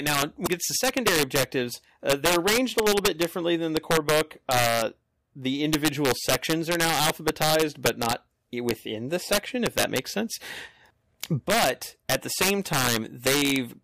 now when gets to secondary objectives, uh, they're arranged a little bit differently than the core book. Uh, the individual sections are now alphabetized, but not within the section, if that makes sense. But at the same time, they've